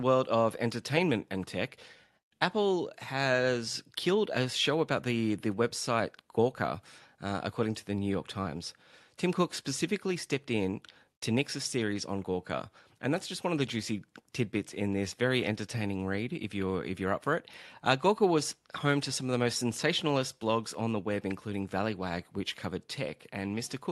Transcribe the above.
world of entertainment and tech, Apple has killed a show about the, the website Gawker, uh, according to the New York Times. Tim Cook specifically stepped in to Nexus series on Gawker. And that's just one of the juicy tidbits in this very entertaining read if you're if you're up for it. Uh, Gawker was home to some of the most sensationalist blogs on the web, including Valleywag, which covered tech, and Mr.